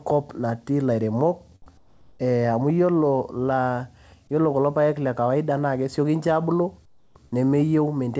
enkop natii nairemok ee amu iyiolo aa iyolo kulo paek le kawaida na kesieki ninche abulu nemeyieu